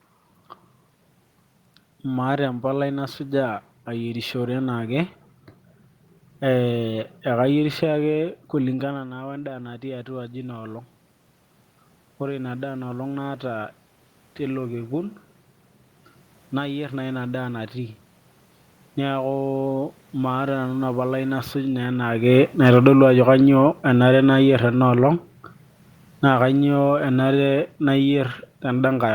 maata empalai nasujaa ayierishore enaake ee ekayierisho ake kulingana naa wendaa natii atua aji inoolong ore ina daa inoolong naata tilo kekun nayierr naa ina daa natii niaku maata nanu ina palai nasuj naa enaake naitodolu ajo kanyio enare nayierr enolong naa kanyio enare nayierr endankay